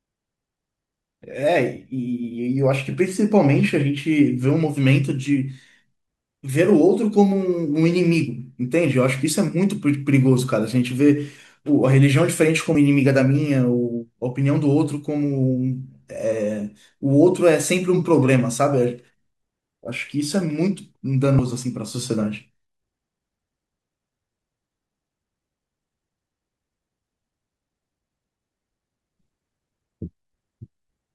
É, e, e eu acho que principalmente a gente vê um movimento de ver o outro como um, um inimigo, entende? Eu acho que isso é muito per- perigoso, cara. Se A gente vê o- a religião diferente como inimiga da minha, ou a opinião do outro como um- é, o outro é sempre um problema, sabe? Eu acho que isso é muito danoso assim para a sociedade.